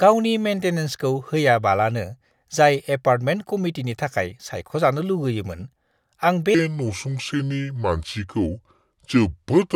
गावनि मेन्टेनेन्सखौ होयाबालानो जाय एपार्टमेन्ट कमिटिनि थाखाय सायख'जानो लुगैयोमोन आं बे नसुंसेनि मानसिखौ जोबोद